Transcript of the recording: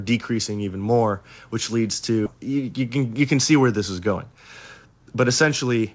decreasing even more which leads to you, you can you can see where this is going but essentially